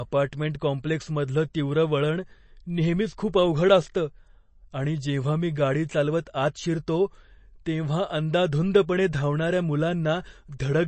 apartment कॉम्प्लेक्समधलं तीव्र वळण नेहमीच खूप अवघड असतं आणि जेव्हा मी गाडी चालवत आत शिरतो तेव्हा अंदाधुंदपणे धावणाऱ्या मुलांना धडक